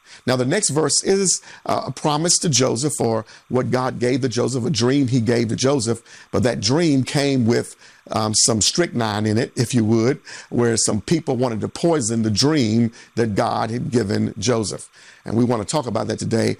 Now, the next verse is uh, a promise to Joseph or what God gave to Joseph, a dream he gave to Joseph, but that dream came with um, some strychnine in it, if you would, where some people wanted to poison the dream that God had given Joseph. And we want to talk about that today,